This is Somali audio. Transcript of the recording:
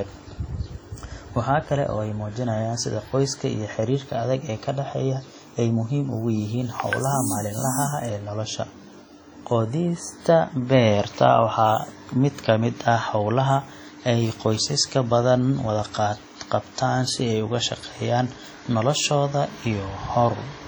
Waxa kale oo ay muujinayaan sida qoyska iyo xiriirka adag ee ka dhaxeeya ay muhiim ugu yihiin hawlaha maalinlaha ah ee nolosha. Qodista beerta waa mid ka mid ah hawlaha ay qoysaska badan wada qabtaan si ay uga shaqeeyaan noloshooda iyo